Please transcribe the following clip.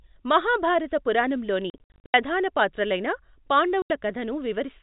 మహాభారత పురాణంలోని ప్రధాన పాత్రలైన పాండవుల కథను వివరిస్తుంది.